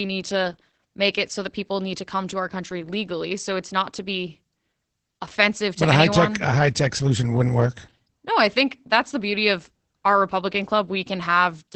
need to make it so that people need to come to our country legally. So it's not to be offensive to but a anyone. High tech, a high tech solution wouldn't work. No, I think that's the beauty of our Republican club. We can have